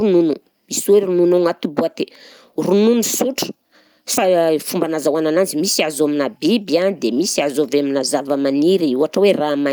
bon-dronono, misy hoe ronono agnaty boaty, ronono sotra, a- fomba nahazahoana ananjy, misy azo amina biby an, dia misy azo avy amina zava-maniry ohatra hoe raha